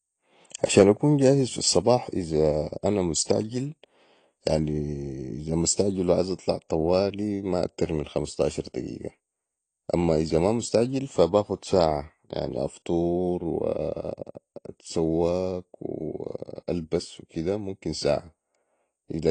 عشان أكون جاهز في الصباح إذا أنا مستعجل يعني اذامستعجل وعايز اطلع طوالي ما اكتر من خمستاشر دقيقة اما اذا ما مستعجل فبأخد ساعه يعني أفطر واتسوك والبس وكده ممكن ساعه لكن